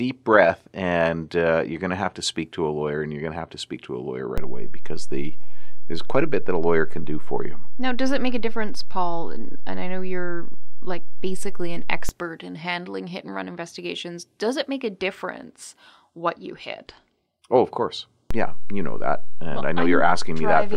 deep breath, and uh, you're going to have to speak to a lawyer, and you're going to have to speak to a lawyer right away because the there's quite a bit that a lawyer can do for you. Now, does it make a difference, Paul? And, and I know you're like basically an expert in handling hit and run investigations. Does it make a difference what you hit? Oh, of course. Yeah, you know that, and well, I know I'm you're asking me that for